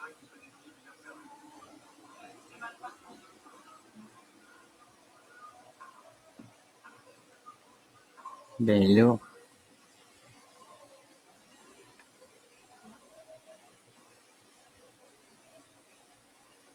Bello.